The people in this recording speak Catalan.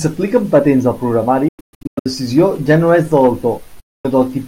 s'apliquen patents al programari, la decisió ja no és de l'autor, sinó de qui